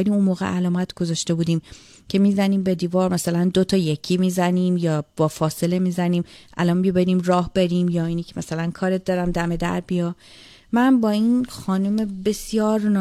ولی اون موقع علامت گذاشته بودیم که میزنیم به دیوار مثلا دو تا یکی میزنیم یا با فاصله میزنیم الان بیا بریم راه بریم یا اینی که مثلا کارت دارم دم در بیا من با این خانم بسیار